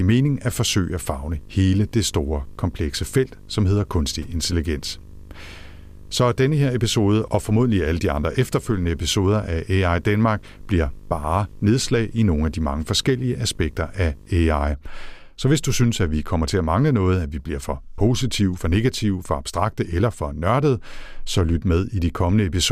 mening at forsøge at fagne hele det store, komplekse felt, som hedder kunstig intelligens. Så denne her episode, og formodentlig alle de andre efterfølgende episoder af AI Danmark, bliver bare nedslag i nogle af de mange forskellige aspekter af AI. Så hvis du synes, at vi kommer til at mangle noget, at vi bliver for positiv, for negativ, for abstrakte eller for nørdet, så lyt med i de kommende episoder.